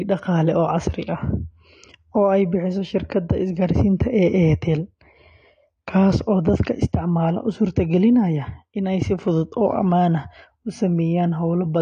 dhaqaale oo casri ah oo ay bixiso shirkadda isgaarsiinta ee Airtel, kaas oo dadka isticmaala u suurta gelinaya inay si fudud oo ammaan ah u sameeyaan hawlo